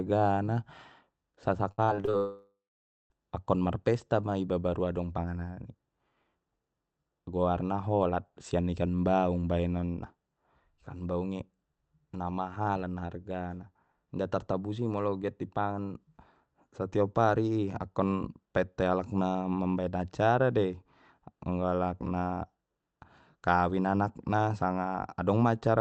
hargana sasakali do akkon mar pesta ma iba baru adong panganan i goarna holat sian ikan baung baenon na ikan baung i na mahalan hargana inda tartabusi molo get ipangan satiop ari i akkon pette alak na mambaen acara dei anggo alak na kawin anak na sanga adong ma acara